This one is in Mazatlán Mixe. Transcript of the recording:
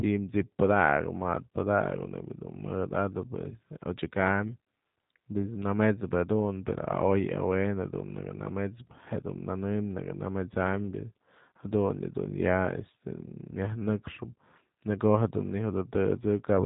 ti'i t'sip padakap mat padakap mëdatëp odyakam pues nëmët'sëp jedun pero a oy a we'en dun nëkë nëmet'sëp jedun nënëm naka nëmët'samjadun yë dun ya este myaj nëkxëp në ko'o jedun në jyot adësëp kap